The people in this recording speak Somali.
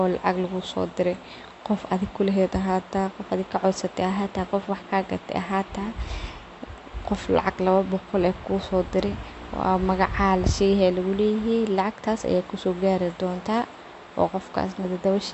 oo lacag lagusodiray qof adii kulaheed ahata qof adii kacodsatay ahata qof wax kagatay ahata qof lacag laba boqol ah kusodiray oo an magaca lashege lagu dihin lacagtas Aya kusogaari doonta wa qofka midii toban